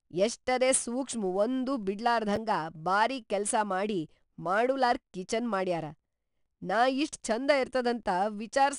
ಎಷ್ಟರೇ ಸೂಕ್ಷ್ಮ್ ಒಂದೂ ಬಿಡ್ಲಾರ್ದ್ಹಂಗ ಬಾರೀಕ್‌ ಕೆಲ್ಸಾ ಮಾಡಿ ಮಾಡುಲಾರ್‌ ಕಿಚನ್‌ ಮಾಡ್ಯಾರ! ನಾ ಇಷ್ಟ್ ಛಂದ ಇರ್ತದಂತ ವಿಚಾರ್